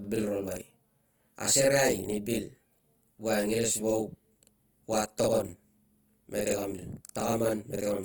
bil ro luai, asereai ni bil woiang ilesvauk ku atogon mete kam takaman, mete kam